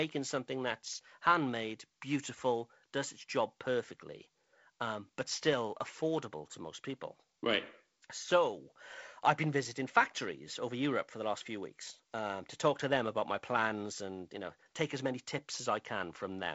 making something that's handmade, beautiful, does its job perfectly, um, but still affordable to most people. Right. So, I've been visiting factories over Europe for the last few weeks um, to talk to them about my plans and you know take as many tips as I can from them